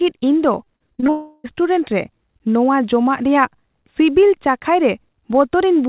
ᱤᱧ ᱫᱚ ᱱᱚᱣᱟ ᱨᱮᱥᱴᱩᱨᱮᱱᱴ ᱨᱮ ᱱᱚᱣᱟ ᱡᱚᱢᱟᱜ ᱨᱮᱭᱟᱜ ᱥᱤᱵᱤᱞ ᱪᱟᱠᱷᱟᱭ ᱨᱮ ᱵᱚᱛᱚᱨᱤᱧ